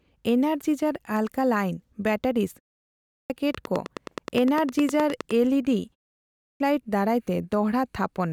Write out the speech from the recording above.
energizer alkaline batteries packet ᱠᱚ energizer LED torchlight ᱫᱟᱨᱟᱭᱛᱮ ᱫᱚᱲᱦᱟ ᱛᱷᱟᱯᱚᱱ